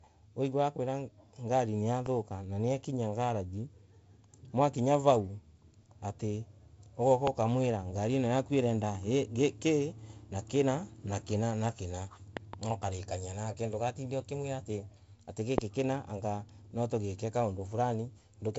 waigua akwira ngar niathoka na niaki ngaraji, mwakinya vau atay ogaka okamwiro uno yaka arenda akay na kina na kina na kina na ukarikania nake, ndagat ukimwira atay gika kina onga nwa togake kaondo flani